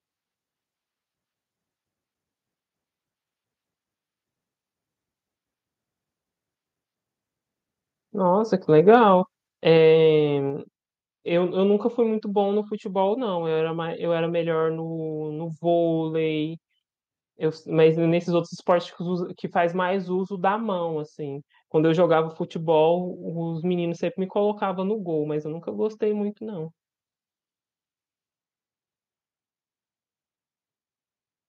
Nossa, que legal. É, eu, eu nunca fui muito bom no futebol, não. Eu era, mais, eu era melhor no, no vôlei, eu, mas nesses outros esportes que, usa- que faz mais uso da mão, assim. Quando eu jogava futebol, os meninos sempre me colocavam no gol, mas eu nunca gostei muito, não.